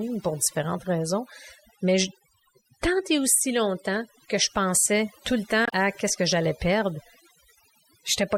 même pour différentes raisons. Mais je, tant et aussi longtemps que je pensais tout le temps à qu'est-ce que j'allais perdre, je n'étais pas